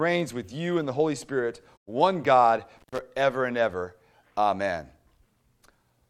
reigns with you in the Holy Spirit, one God, forever and ever. Amen.